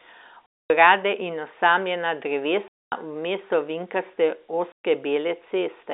Ograde in osamljena drevesa, vmes ovinkaste ozke bele ceste.